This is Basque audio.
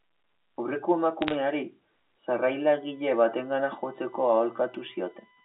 Aurreko emakumeari, sarrailagile batengana jotzeko aholkatu zioten.